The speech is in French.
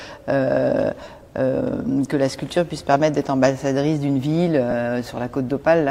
euh, que la sculpture puisse permettre d'être ambassadrice d'une ville euh, sur la côte d'Opale, là,